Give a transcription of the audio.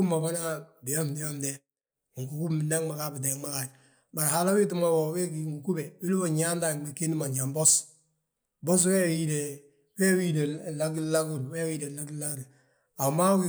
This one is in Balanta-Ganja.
ma fana biyoofdi yoofnde, ngúgub bindaŋ ma gaaj biteeg ma gaaj; Bari Haala ma witi ma wo, angúgube, wili nyaanti a gmees gilli ma njan gibos. Bos wee wi hide nlagur lagir, wee wi hide nlagir lagir, a wi maa wi gí